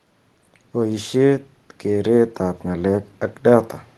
Boishet, keret ab ng'alek ak data